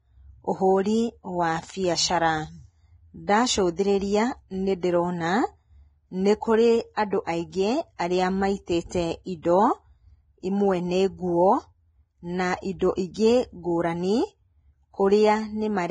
ũhũri wa biacara. Ndacũthĩrĩria nĩ ndĩrona nĩ kũrĩ andũ aingĩ arĩa maitĩte indo, imwe nĩ nguo na indo ingĩ ngũrani kũrĩa nĩ